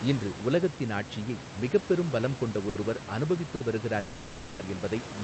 இன்று உலகத்தின் ஆட்சியை மிகப்பெரும் பலம் கொண்ட ஒருவர் அனுபவித்து வருகிறார் என்பதை